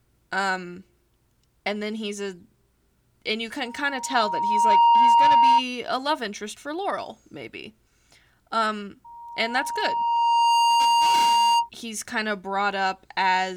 Um and then he's a and you can kind of tell that he's like he's gonna be a love interest for Laurel, maybe. Um, and that's good. But then he's kind of brought up